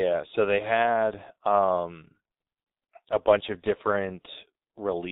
Yeah, so they had um a bunch of different